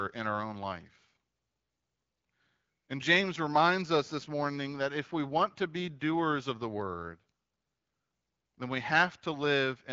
in our own life. And James reminds us this morning that if we want to be doers of the word, then we have to live